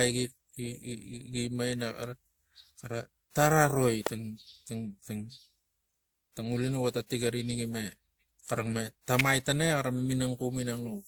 gi- gi- gi ima ina xara xara tara noi tang tang tang ngulina vo ta tigari ina gi me xara me tamai tana e xara minang xum inaglo